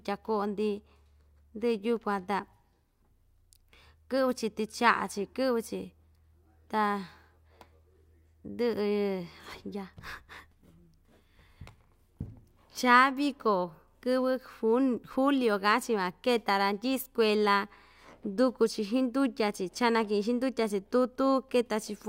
ko'o‑ndi ndɨ yukuan ta kɨ'vɨ‑chi ticha'a‑tɨ kɨ'vɨ‑chi ta ndɨ'ɨ ya chaa viko kɨvɨ jun julio ka'an‑chi va keta randyi'i skuela nduku‑chi xindutya‑chi chanaki'in xindutya‑chi tutú keta‑chi